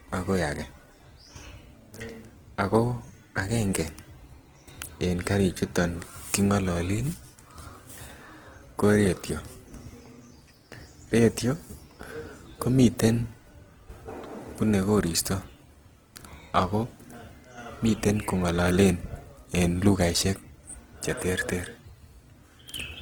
akoi age, ako agenge en karik chito ko katio, ratio komiten bune koristo ako miten kongolole en lukaishek cheterter,